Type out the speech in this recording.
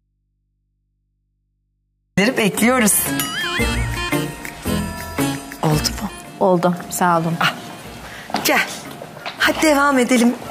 köfteleri bekliyoruz. Oldu mu? Oldu. Sağ olun. Ah. Gel. Hadi devam edelim.